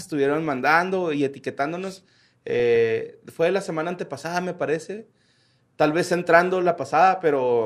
estuvieron mandando y etiquetándonos. Eh, fue la semana antepasada, me parece. Tal vez entrando la pasada, pero